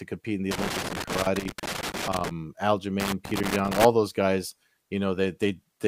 compete in the Olympics in karate. Um, Al Jermaine, Petr Yan, all those guys, you know, they they